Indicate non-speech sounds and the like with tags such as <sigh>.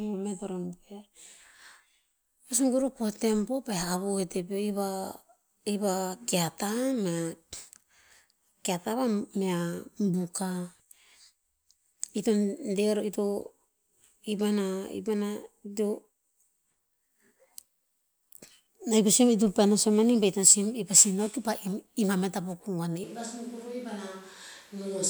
imbim a met or ambuer. Suguru po tem vo pe havo te pe iva-iva kieta ma- kieta mea buka. I tun diara i to i pana <unintelligible> nai pesu i tupana son manin va te sive e pa sive a tupa iva mata popo ane, vas kukuroi vana nomas